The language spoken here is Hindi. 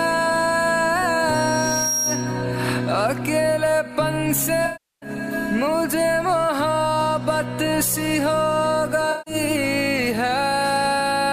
अकेले पन से मुझे मोहब्बत सी हो गई है